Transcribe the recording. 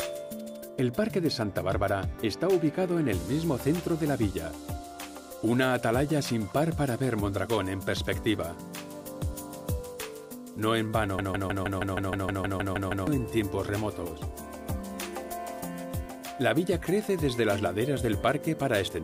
El Parque de Santa Bárbara está ubicado en el mismo centro de la villa. Una atalaya sin par para ver Mondragón en perspectiva. No en vano, en tiempos remotos. La villa crece desde las laderas del parque para